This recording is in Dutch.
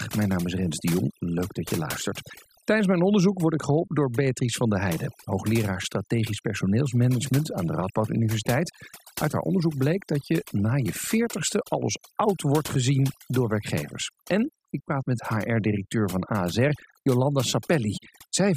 Mijn naam is Rens de Jong. Leuk dat je luistert. Tijdens mijn onderzoek word ik geholpen door Beatrice van der Heijden, hoogleraar strategisch personeelsmanagement aan de Radboud Universiteit. Uit haar onderzoek bleek dat je na je veertigste alles oud wordt gezien door werkgevers. En ik praat met HR-directeur van ASR, Jolanda Sapelli. Zij